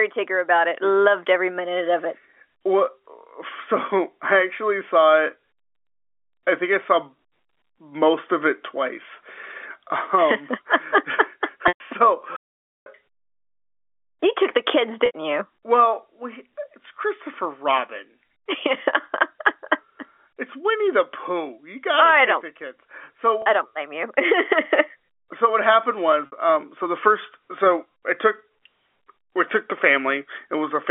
Tigger about it. Mm. Loved every minute of it. What? so I actually saw it. I think I saw most of it twice. Um, so You took the kids, didn't you? Well, we, it's Christopher Robin. Yeah. It's Winnie the Pooh. You gotta oh, take don't. the kids. So I don't blame you. so what happened was, um, so the first, so it took, we took the family. It was a